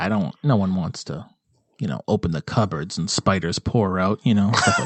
I don't. No one wants to, you know, open the cupboards and spiders pour out, you know, stuff like